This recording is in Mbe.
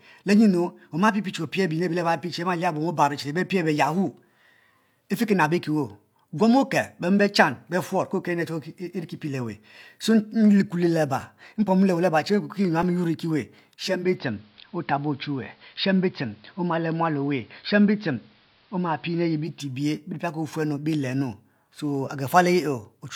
le nyinu oma pipie biyin abi laba che bepie be yahoo ife ki nab ekiweh guom okel beme bechan befuor ke okel nyin ayi iri ki pie le weh so nleko le leba che nde okpe ki nyuam iyuor iki weh shen bictchen omale mual oweh shen bictchen oma pie nyin ayi bite ebiye ben pia ke ofue nu bi lenu agafulo nu